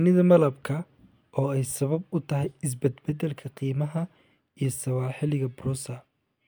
shinnida malabka oo ay sabab u tahay isbedbedelka qiimaha iyo sawaaxiliga porosa